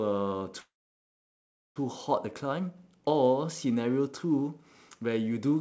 uh too hot to climb or scenario two where you do